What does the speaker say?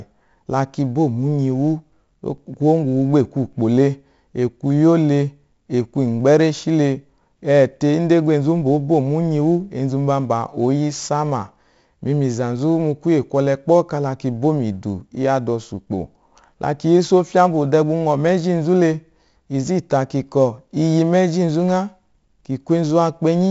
ka ki bo mu unyiwu kuwo ngu uwu aku ukpo le, aku iyole aku ugbeleshi, ate idaigha enzu umba bomu nyi wu, enzu bamba oyi isama, miyi zansu mu kuye kwole kpoo kala ki bo mu idu iyi adaosu ukpo la lyse ofya mu bwokon uta muejile, inze ita ikyiko igi mu eji ngha aikinku enzu wa kpenyi